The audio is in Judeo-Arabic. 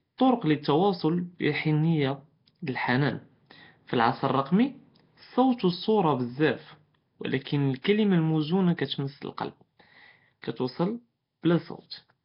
טראק לת'ואסול ללحنיה ו אלחנאן, פאלעصر אלרקמי אססוט ו אססורה בזאף ולקין אלכלאמה אלמוזונה כתמס אללבב כתואסל בלא סות.